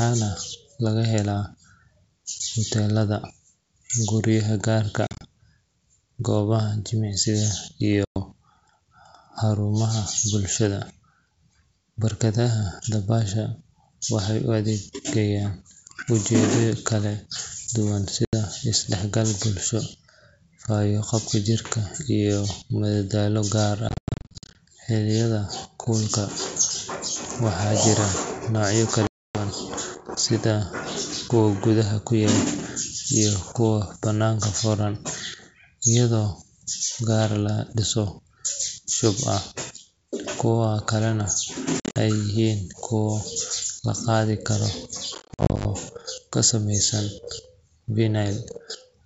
laga helaa huteelada, guryaha gaarka ah, goobaha jimicsiga, iyo xarumaha bulshada. Barkadaha dabaasha waxay u adeegaan ujeeddooyin kala duwan sida isdhexgal bulsho, fayo-qabka jirka, iyo madadaalo gaar ahaan xilliyada kulka. Waxaa jira noocyo kala duwan sida kuwa gudaha ku yaal iyo kuwa banaanka furan, iyadoo qaar laga dhiso shub ah, kuwo kalena ay yihiin kuwo la qaadi karo oo ka samaysan vinyl